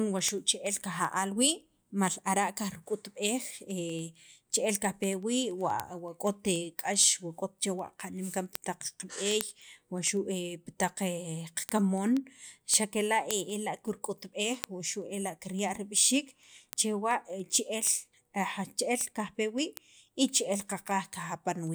waxu' che'el kaja al wii' mal ara' kajrik'utb'ej che'el kajpe wii' wa k'ot k'ax wu k'ot chewa' qab'an kaan pi taq qab'eey, waxu' pi taq qakamoon xa' kela' ela' kirk'utb'el wuxu' kirya' rib'ixiik che'el kajpe wii' y che'el qaqaj kajapan